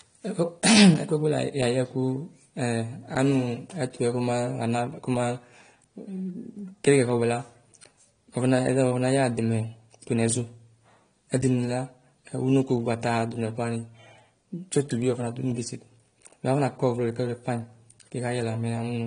Ɛ ɛkuɛ kuya yayɛ ku ɛ anuu ɛtuɛ kɔma ana tɛyɛ kɔbɔɛ la nafɔna. nafɔ na yɛ adɛmɛ du nɛzʋ, ɛdinila. unokogbataa du nɛkuwani tsotu bi la kaɔnadu nidetsie. Talafɔnakɔ ɔvlɔli kɔbɔɛ fayi kɛkayɛ la mɛ yamunu